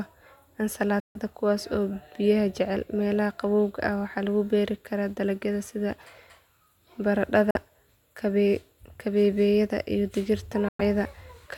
ansalaatada kuwaas oo biyaha jecel. Meelaha qabowga ah waxaa lagu beeri karaa dalagyo sida barandhada, kabeebeyda iyo digirta noocyadeeda